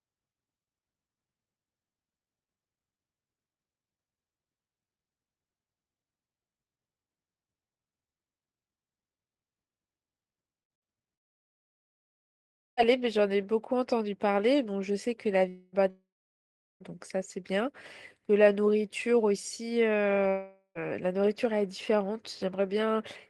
allée, mais j'en ai beaucoup entendu parler. Bon, je sais que la là-bas, donc ça, c'est bien. Que la nourriture aussi, euh, la nourriture elle est différente. J'aimerais bien.